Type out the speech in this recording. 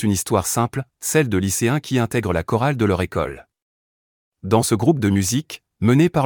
une histoire simple, celle de lycéens qui intègrent la chorale de leur école. Dans ce groupe de musique, mené par